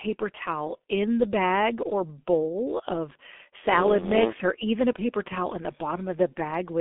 paper towel in the bag or bowl of salad mm-hmm. mix or even a paper towel in the bottom of the bag